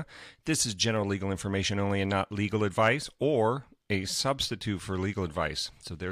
This is general legal information only and not legal advice or a substitute for legal advice. So there's